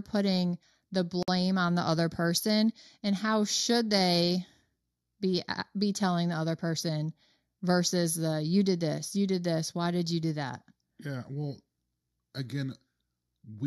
putting the blame on the other person. And how should they be be telling the other person versus the you did this, you did this, why did you do that? Yeah, well, again,